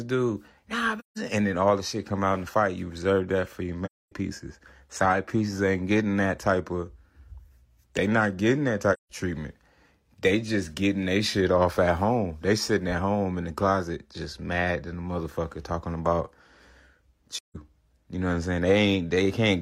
dude nah, business. And then all the shit come out in the fight. You reserve that for your main pieces. Side pieces ain't getting that type of. They not getting that type treatment. They just getting they shit off at home. They sitting at home in the closet, just mad and the motherfucker talking about you. You know what I'm saying? They ain't. They can't